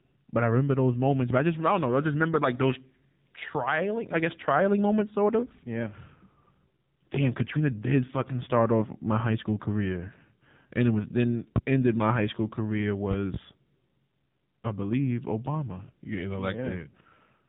but I remember those moments. But I just I don't know. I just remember like those trialing, I guess trialing moments, sort of. Yeah. Damn, Katrina did fucking start off my high school career, and it was then ended my high school career was, I believe, Obama getting elected. Yeah.